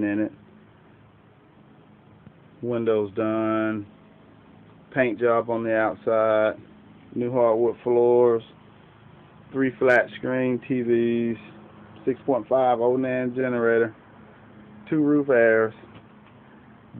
in it, windows done, paint job on the outside, new hardwood floors, three flat screen TVs, 6.5 generator, two roof airs,